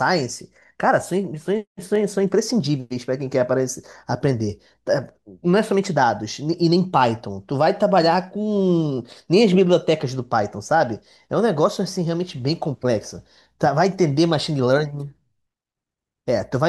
Science, cara, são, im- são, im- são, im- são imprescindíveis para quem quer aparece- aprender. Tá, Não é somente dados, ne- e nem Python. Tu vai trabalhar com nem as bibliotecas do Python, sabe? É um negócio assim realmente bem complexo. Tá, vai entender machine learning. É, tu vai